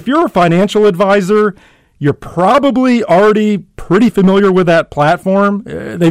you're a financial advisor, you're probably already pretty familiar with that platform. Uh, they've